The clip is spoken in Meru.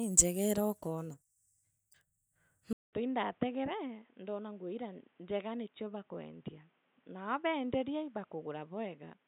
injeega eria ukoona. Nontu indategerea ndoona nguu iria nj njega nicio bakweendia na waabeenderia ibakwenda kugura bwega